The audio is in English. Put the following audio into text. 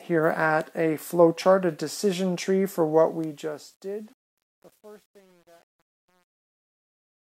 here at a flowchart, a decision tree for what we just did. The first thing that we did was we